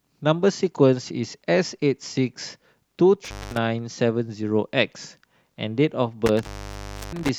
number sequence is S eight six two three nine seven zero X and date of